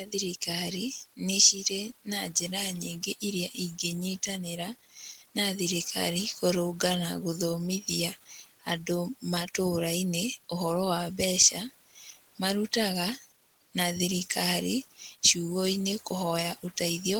thirikari nĩ cirĩ na njĩra nyingĩ iria ingĩnyitanĩra na thirikari kũrũnga na gũthomithia andũ matũra-inĩ ũhoro wa mbeca. Marutaga na thirikari ciugo-inĩ kũhoya ũteithio